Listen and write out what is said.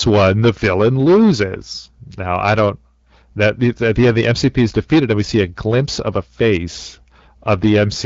one the villain loses. Now I don't that at the end the MCP is defeated, and we see a glimpse of a face of the